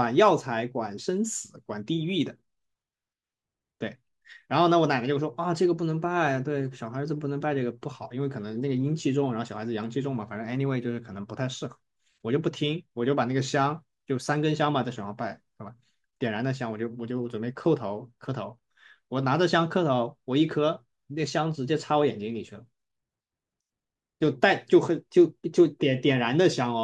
药材、管生死、管地狱的，对。然后呢，我奶奶就说啊，这个不能拜啊，对，小孩子不能拜这个不好，因为可能那个阴气重，然后小孩子阳气重嘛，反正 anyway 就是可能不太适合。我就不听，我就把那个香，就三根香嘛，在手上拜，是吧？点燃的香，我就我就准备叩头磕头，我拿着香磕头，我一磕，那香直接插我眼睛里去了。就带就很就就点点燃的香哦，